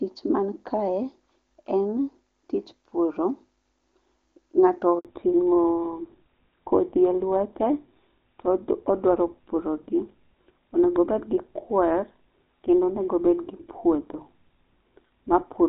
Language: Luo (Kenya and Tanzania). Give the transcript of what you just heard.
Tich mankae en tich puro. Ng'ato oting'o kodhi e lwete to odwaro purogi, onego obedgi kwer kendo onegobedgi puodho mapuro